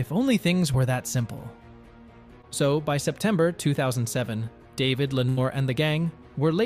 If only things were that simple. So by September 2007, David, Lenore, and the gang were late